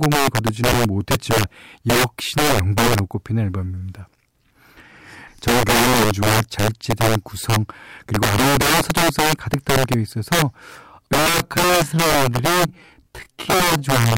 성공을 거두지는 못했지만 역시나 명반으로 꼽히는 앨범입니다. 정교한 연주와 절제된 구성 그리고 아름다운 서정성이 가득 담겨 있어서 음악하는 사람들이 특히나 좋아하는